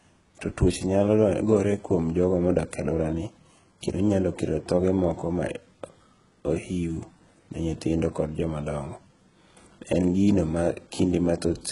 to twoch nyalo gore kuom jogo ma odakie e aluorani, kendo onyalo kelo thoge moko ma ohiw ne nyithindo kod joma dongo, en gino ma kinde mathoth